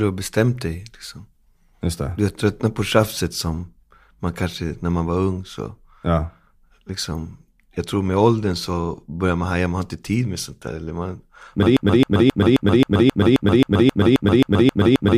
och bestämt dig. Liksom. Just det. Du tröttnar på tjafset som man kanske, när man var ung så. Ja. Liksom, jag tror med åldern så börjar man haja, man har inte tid med sånt där. Eller man, Men det är saker.